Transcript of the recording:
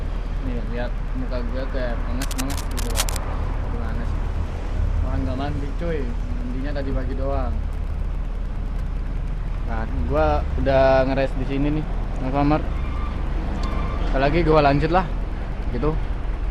Nih lihat muka gue kayak menges-menges gitu loh Gimana sih Orang gak mandi cuy Mandinya tadi pagi doang Nah gua udah ngeres di sini nih Alfamart lagi gue lanjut lah gitu